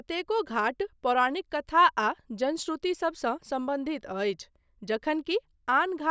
कतेको घाट पौराणिक कथा आ जनश्रुति सबसँ सम्बन्धित अछि जखनकि आन